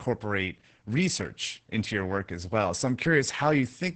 incorporate research into your work as well. So I'm curious how you think